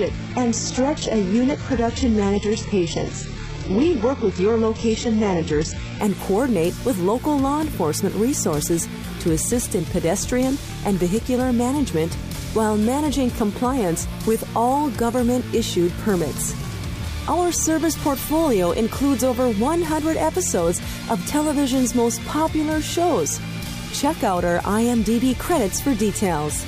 and stretch a unit production manager's patience. We work with your location managers and coordinate with local law enforcement resources to assist in pedestrian and vehicular management while managing compliance with all government issued permits. Our service portfolio includes over 100 episodes of television's most popular shows. Check out our IMDb credits for details.